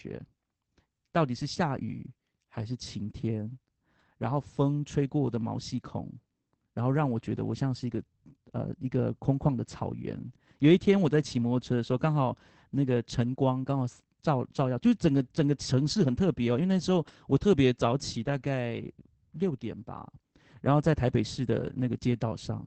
觉。到底是下雨还是晴天？然后风吹过的毛细孔，然后让我觉得我像是一个呃一个空旷的草原。有一天我在骑摩托车的时候，刚好那个晨光刚好照照耀，就是整个整个城市很特别哦。因为那时候我特别早起，大概六点吧，然后在台北市的那个街道上，